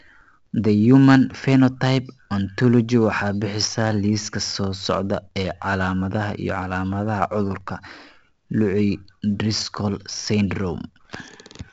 The Human Phenotype Ontology waxay bixisaa liiska soo socda ee calaamadaha iyo calaamadaha cudurka Lucey Driscoll syndrome.